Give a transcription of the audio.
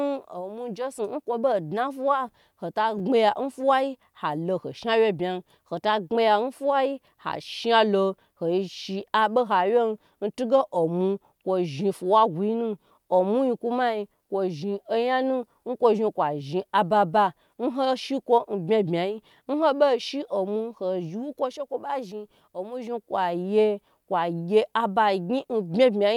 N omwui n jesnu n kobo dna fwuwa yi hoto bneya halo hoshi aboha wyen n tugye omwui zhni fwuwa guyinu omwui kumanyi kozhni onyanu kozhni kwa zhni aba aba n ha shi ko n byebye yi n hobo shi omwui howuko shekwo ba zhni omwui zhni kwaye kwagye aba gye n byebyeyi